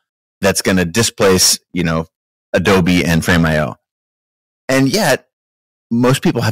that's going to displace, you know, Adobe and Frame.io. And yet most people have